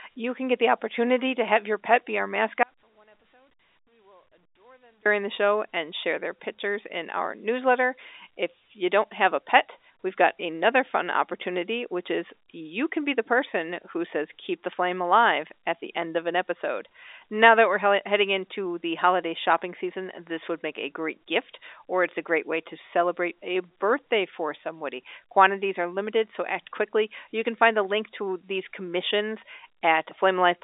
You can get the opportunity to have your pet be our mascot during the show and share their pictures in our newsletter. If you don't have a pet, we've got another fun opportunity, which is you can be the person who says keep the flame alive at the end of an episode. Now that we're he- heading into the holiday shopping season, this would make a great gift, or it's a great way to celebrate a birthday for somebody. Quantities are limited, so act quickly. You can find the link to these commissions at